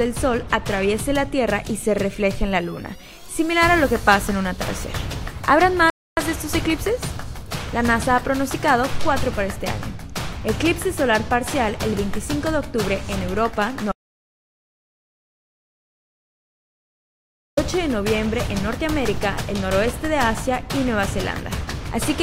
del sol atraviese la tierra y se refleje en la luna, similar a lo que pasa en un atardecer. ¿Habrán más de estos eclipses? La NASA ha pronosticado cuatro para este año. Eclipse solar parcial el 25 de octubre en Europa, norte 8 de noviembre en Norteamérica, el noroeste de Asia y Nueva Zelanda. Así que